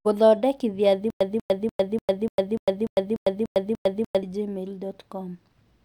Gũthondekithia thimũ gmail dot com